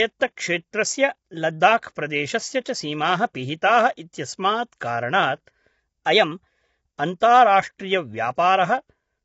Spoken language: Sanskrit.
तिब्बतस्वायत्तक्षेत्रस्य लद्दाख् प्रदेशस्य च सीमाः पिहिताः इत्यस्मात् कारणात् अयम् अन्ताराष्ट्रियव्यापारः